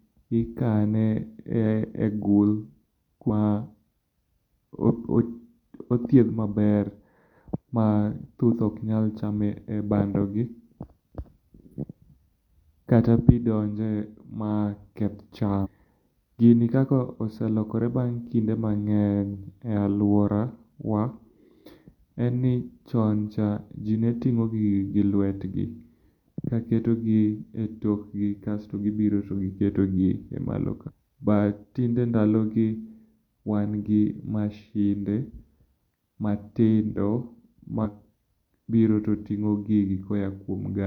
ikane egul kuma othiedh maber ma thuth ok nyal chame bandogi, kata pi donje ma keth cham. Gini kaka selokore bang' kinde mang'eny e aluorawa, en ni chon cha ji ne timo gigi gilwetgi ka ketogi etokgi, kasto gibiro to giketogi e malo But tinde ndalogi wan gi masinde matindo mabiro to ting'o gigi koa e